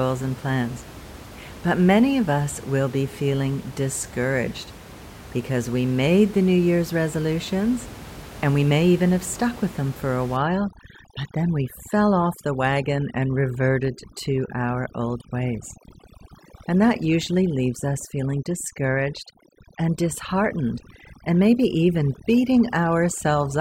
goals and plans. But many of us will be feeling discouraged because we made the New Year's resolutions and we may even have stuck with them for a while, but then we fell off the wagon and reverted to our old ways. And that usually leaves us feeling discouraged and disheartened and maybe even beating ourselves